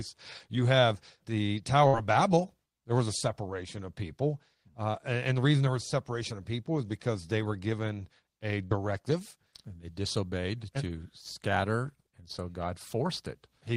You have the Tower of Babel, there was a separation of people. Uh, and, and the reason there was separation of people is because they were given a directive. And they disobeyed and, to scatter. And so God forced it. He